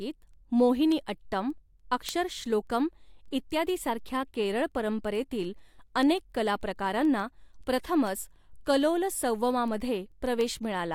मोहिनीअट्टम, अक्षरश्लोकम इत्यादी सारख्या केरळ परंपरेतील अनेक कलाप्रकारांना प्रथमच कलोलसंवमामध्ये प्रवेश मिळाला.